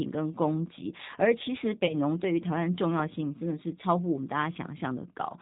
跟攻击，而其实北农对于台湾重要性真的是超乎我们大家想象的高。